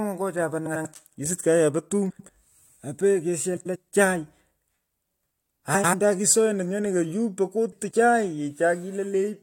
nyo chapo nang’at kesut kayaa po tum. Kopa yee keshela chai aai andan kisoyonot nyoni koyup pokotu chai checha kilelei